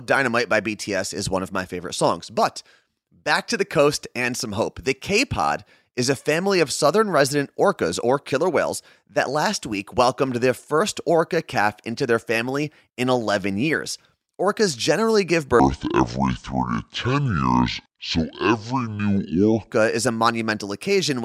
Dynamite by BTS is one of my favorite songs. But back to the coast and some hope. The K Pod is a family of southern resident orcas or killer whales that last week welcomed their first orca calf into their family in 11 years. Orcas generally give birth every 3 to 10 years, so every new orca is a monumental occasion